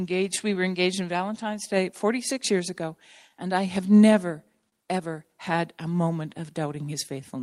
engaged we were engaged in Valentine's Day 46 years ago, and I have never ever had a moment of doubting his faithfulness.